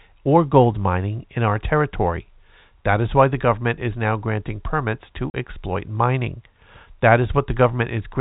or gold mining in our territory. That is why the government is now granting permits to exploit mining. That is what the government is